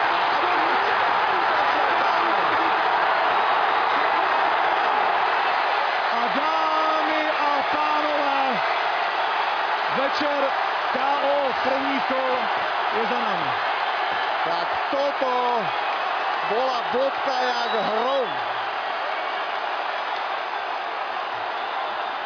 A večer KO první kol je za námi. Tak toto bola bodka jak hrom.